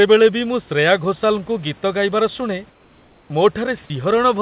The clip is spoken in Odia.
ଯେତେବେଳେ ବି ମୁଁ ଶ୍ରେୟା ଘୋଷାଲ୍‌ଙ୍କୁ ଗୀତ ଗାଇବାର ଶୁଣେ, ମୋଠାରେ ଶିହରଣ